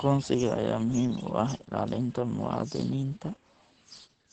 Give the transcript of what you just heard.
aqoonsiga ayaa muhiim u ah ilaalinta muwaadiniinta.